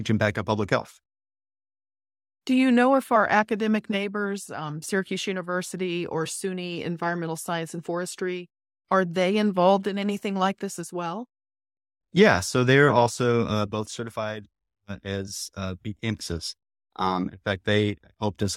impact on public health. Do you know if our academic neighbors, um, Syracuse University or SUNY Environmental Science and Forestry, are they involved in anything like this as well? Yeah, so they're also uh, both certified uh, as uh, Emphasis. Um, in fact, they helped us a